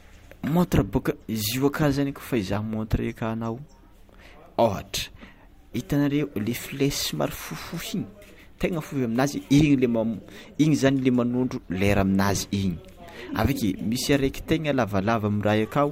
montre bôka izy fa izaha montre igny anao ôhatra hitanareo le flèche somary fohifohy igny tegna fohy aminazy zany igny zany le manondro lera aminazy igny avakeo misy areky tengna lavalava amy ray io akao